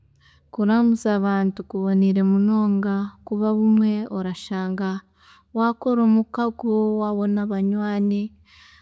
kuraambuza abantu kuboniire munonga kuba obumwe orashanga wakora emikagao obone abanywaani